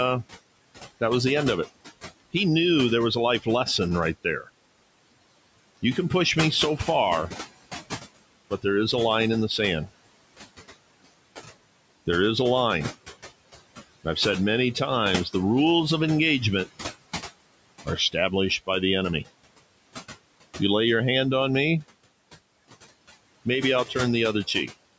uh, that was the end of it. He knew there was a life lesson right there. You can push me so far, but there is a line in the sand. There is a line. And I've said many times the rules of engagement are established by the enemy. You lay your hand on me, maybe I'll turn the other cheek.